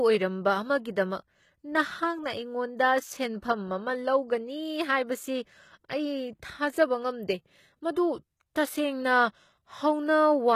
ꯑꯣꯏꯔꯝꯕ ꯑꯃꯒꯤꯗꯃꯛ ꯅꯍꯥꯛꯅ ꯑꯩꯉꯣꯟꯗ ꯁꯦꯟꯐꯝ ꯑꯃ ꯂꯧꯒꯅꯤ ꯍꯥꯏꯕꯁꯤ ꯑꯩ ꯊꯥꯖꯕ ꯉꯝꯗꯦ꯫ ꯃꯗꯨ ꯇꯁꯦꯡꯅ ꯍꯧꯅ